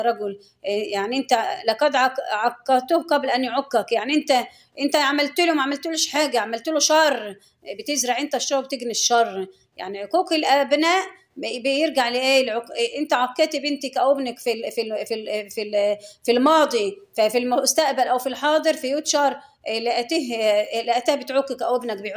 رجل إيه، يعني انت لقد عقدته قبل ان يعقك يعني انت انت عملت له ما عملتلوش حاجه عملت له شر بتزرع انت الشر وبتجني الشر يعني عقوق الابناء بيرجع لايه العق... إيه، انت عقيت بنتك او ابنك في ال... في ال... في ال... في الماضي ففي المستقبل او في الحاضر في يوتشر لقيته لقيتها بتعكك او ابنك